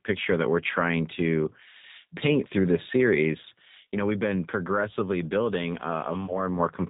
picture that we're trying to paint through this series. You know, we've been progressively building a, a more and more complete